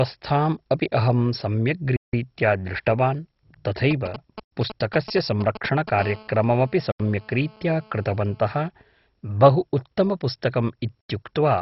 अपि अहं सम्यग्रीत्या दृष्टवान् तथैव पुस्तकस्य संरक्षणकार्यक्रममपि सम्यक् रीत्या कृतवन्तः बहु उत्तमपुस्तकम् इत्युक्त्वा